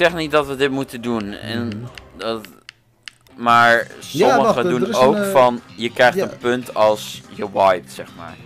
zeg niet dat we dit moeten doen. En mm. dat, maar sommigen doen ook eh, van... Je krijgt een punt als je wiped, zeg maar.